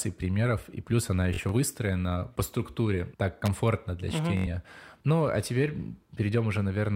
примеров, и плюс она еще выстроена по структуре, так комфортно для чтения. uh Ну, а теперь перейдем уже, наверное,